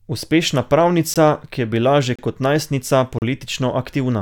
Uspešna pravnica, ki je bila že kot najstnica politično aktivna.